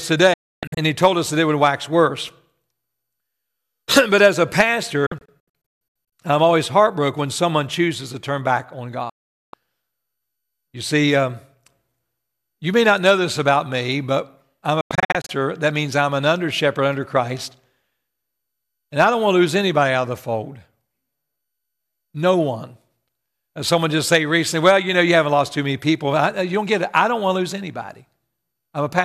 today, and He told us that it would wax worse. but as a pastor, I'm always heartbroken when someone chooses to turn back on God. You see, um, you may not know this about me, but I'm a pastor. That means I'm an under shepherd under Christ. And I don't want to lose anybody out of the fold. No one. someone just say recently, well, you know, you haven't lost too many people. I, uh, you don't get it. I don't want to lose anybody. I'm a